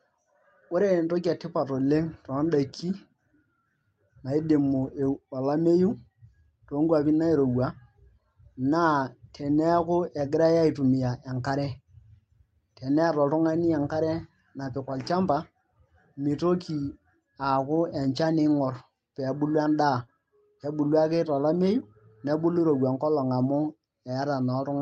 Ore entoki etipat oleng too daikin naidimi olameyu, too nkuapi naairowua naa teneeku egirae aitumia enkare, teneeta oltung'ani enkare napik olchampa, mitoki aaku enchan iing'or peeylu edaa. Kebulu ake tolameyu nebulu irowua enkolong' amu eeta naa